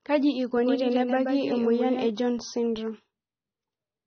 Kaji eikoni tenebaki emoyian e jones syndrome?